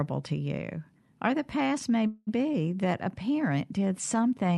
to you. Or the past may be that a parent did something